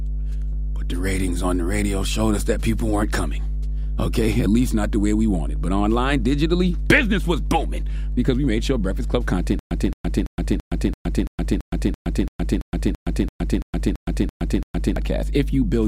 but the ratings on the radio showed us that people weren't coming Okay, at least not the way we wanted. But online, digitally, business was booming because we made sure Breakfast Club content podcasts. If you build